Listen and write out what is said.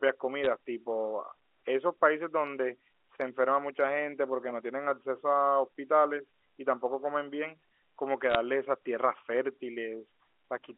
comidas, tipo esos países donde se enferma mucha gente porque no tienen acceso a hospitales y tampoco comen bien, como que darle esas tierras fértiles, para